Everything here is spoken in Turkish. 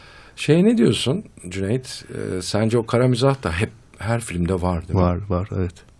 Şey ne diyorsun Cüneyt? E, sence o kara mizah da hep her filmde var değil mi? Var var evet.